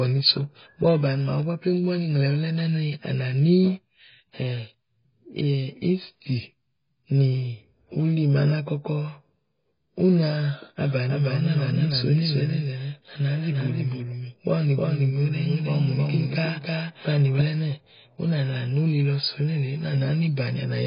nyo sú, ígbɔ ɔwɔ bàni màawu búá plémú ígbɔ úni ŋlɛ̀ wulé ɛnɛ́ úni à nà ní ístì nì uli màa na kɔkɔ ú na bàni màawu úni à nà níso nélèe ɛnɛ́ úni à nàá zi bulù nyo, ígbɔ ɔwɔ nì bulùnyo ɖɛ́ɛ́ ígbɔ ɔwɔ mù ni níki níká àá banìi wulé ɛnɛ́ɛ̀ úni à nà ní ulí lɔ so nélèe úni à nàá nì bàni úni a nàyá